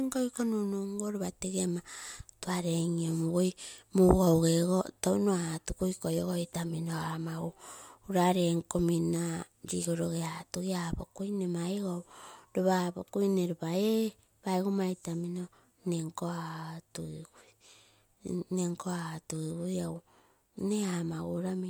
nko ikoo nun nunguo, magou gee goo ikoi ogo itamino apagu ura lenkoo mina rigonoge atugi. Nne apokui nne maigou. Nne ropa apokui nne ropa ee paigoma itamino nego atugigui, nne amagu ura